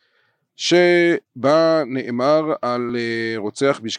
שבה נאמר על רוצח